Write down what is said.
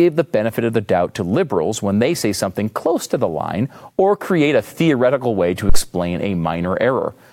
give the benefit of the doubt to liberals when they say something close to the line or create a theoretical way to explain a minor error.